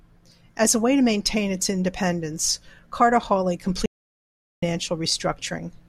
As a way to maintain its independence, Carter Hawley completed financial restructuring.